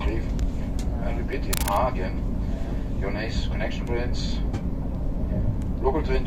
Cleve, I repeat, in Hagen. Your next connection plans. Local train